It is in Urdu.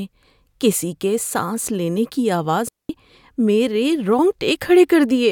کسی کے سانس لینے کی آواز میرے رونگٹے کھڑے کر دیے۔